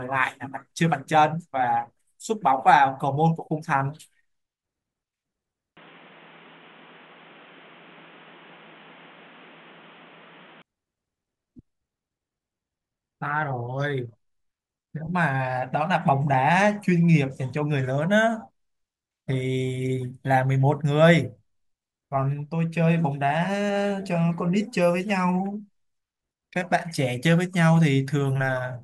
lại là bàn chưa bàn chân và sút bóng vào cầu môn của khung thành ta rồi nếu mà đó là bóng đá chuyên nghiệp dành cho người lớn á thì là mười một người còn tôi chơi bóng đá cho con nít chơi với nhau các bạn trẻ chơi với nhau thì thường là